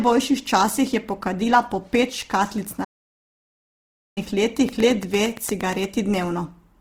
najboljših časih je pokadila po pet škatlic zadnjih letih le dve cigareti dnevno.